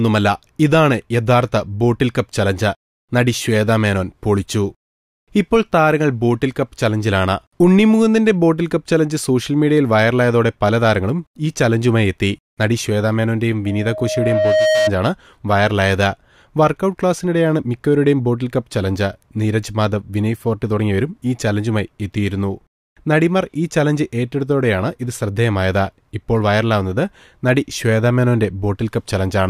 ഇതാണ് യഥാർത്ഥ ബോട്ടിൽ cup challenge നടി ശ്വേതാ മേനോൻ പൊളിച്ചു ഇപ്പോൾ താരങ്ങൾ ബോട്ടിൽ കപ്പ് ചലഞ്ചിലാണ് ഉണ്ണിമുകുന്ദന്റെ ബോട്ടിൽ കപ്പ് ചലഞ്ച് സോഷ്യൽ മീഡിയയിൽ വൈറലായതോടെ പല താരങ്ങളും ഈ ചലഞ്ചുമായി എത്തി നടി ശ്വേതാ മേനോന്റെയും വിനീത കോശിയുടെയും ബോട്ടിൽ ചലഞ്ചാണ് വൈറലായത് വർക്കൗട്ട് ക്ലാസ്സിനിടെയാണ് മിക്കവരുടെയും bottle cup challenge Neeraj Madhav Vinay Forrt തുടങ്ങിയവരും ഈ ചലഞ്ചുമായി എത്തിയിരുന്നു നടിമാർ ഈ ചലഞ്ച് ഏറ്റെടുത്തോടെയാണ് ഇത് ശ്രദ്ധേയമായത് ഇപ്പോൾ വൈറലാവുന്നത് നടി ശ്വേത മേനോന്റെ ബോട്ടിൽ കപ്പ് ചലഞ്ചാണ്